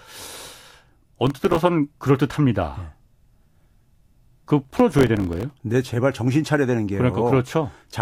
언뜻 들어선 그럴 듯합니다. 그 풀어줘야 되는 거예요? 네, 제발 정신 차려야 되는 게요. 그러니까 그렇죠.